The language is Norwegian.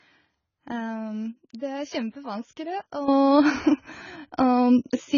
Det er kjempevanskelig å